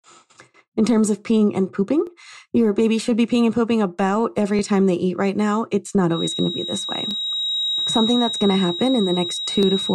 in terms of peeing and pooping. Your baby should be peeing and pooping about every time they eat right now. It's not always going to be this way. Something that's going to happen in the next two to four